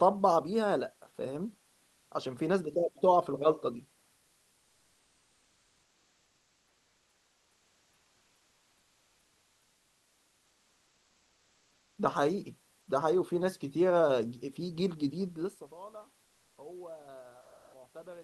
اتطبع بيها لا فاهم عشان في ناس بتقع بتقع في الغلطه دي ده حقيقي ده حقيقي وفي ناس كتيرة ج- في جيل جديد لسه طالع هو معتبر